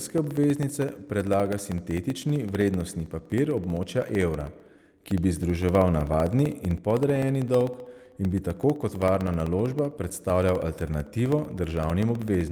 obveznice predlaga sintetični vrednostni papir območja evra, ki bi združeval navadni in podrejeni dolg in bi tako kot varna naložba predstavljal alternativo državnim obveznicam.